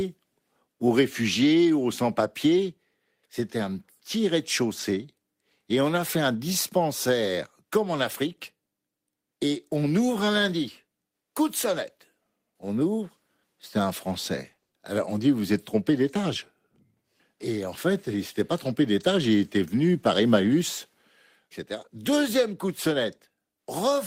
aux réfugiés, aux sans-papiers. C'était un petit rez-de-chaussée. Et on a fait un dispensaire comme en Afrique. Et on ouvre un lundi. Coup de sonnette. On ouvre. C'est un Français. Alors on dit, vous êtes trompé d'étage. Et en fait, il s'était pas trompé d'état. il était venu par Emmaüs, etc. Deuxième coup de sonnette,